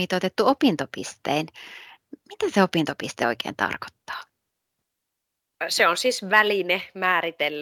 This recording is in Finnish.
mitoitettu opintopistein. Mitä se opintopiste oikein tarkoittaa? Se on siis väline määritellä